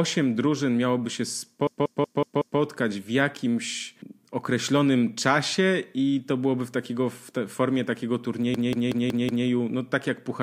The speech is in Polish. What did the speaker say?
Osiem drużyn miałoby się spotkać w jakimś określonym czasie i to byłoby w, takiego, w formie takiego turnieju, no tak jak Puchar